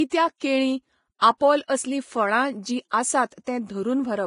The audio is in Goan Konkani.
कित्याक केळीं, आपोल असली फळां जी आसात तें धरून व्हरप.